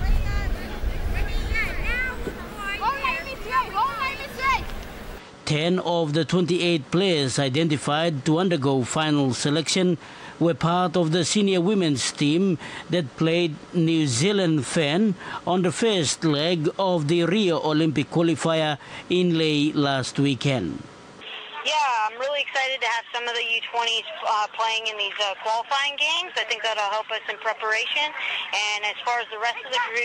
Ten of the 28 players identified to undergo final selection were part of the senior women's team that played New Zealand Fan on the first leg of the Rio Olympic qualifier in Lae last weekend. Yeah, I'm really excited to have some of the U20s uh, playing in these uh, qualifying games. I think that'll help us in preparation. And as far as the rest of the group